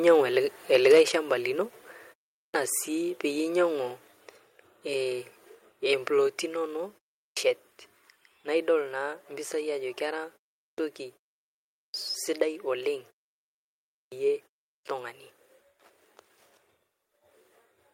inyang'u likae lshamba lino ena sii payie inyang'u mplooti inono nishet naa idol naa mpisai ajo kera ntoki sidai oleng payie teye toltungani.